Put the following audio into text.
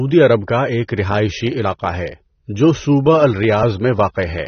عرب کا ایک رہائشی علاقہ ہے جو صوبہ الریاض میں واقع ہے۔